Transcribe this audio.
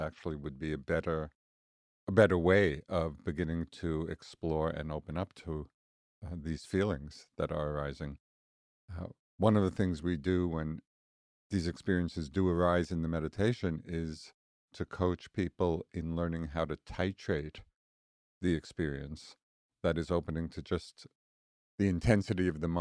actually would be a better a better way of beginning to explore and open up to uh, these feelings that are arising. Uh, one of the things we do when these experiences do arise in the meditation is to coach people in learning how to titrate the experience that is opening to just the intensity of the mo-